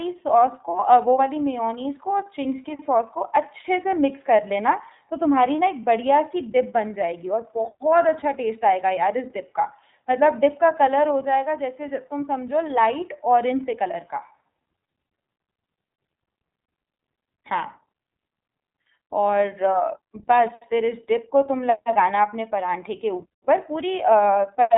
sauce को अ, वो वाली मेयोनीज को और चिंग्स की सॉस को अच्छे से मिक्स कर लेना तो तुम्हारी ना एक बढ़िया सी डिप बन जाएगी और बहुत अच्छा टेस्ट आएगा यार इस डिप का मतलब डिप का कलर हो जाएगा जैसे तुम समझो लाइट ऑरेंज से कलर का हाँ और अ, बस फिर इस डिप को तुम लगाना अपने परांठे के ऊपर पूरी अ,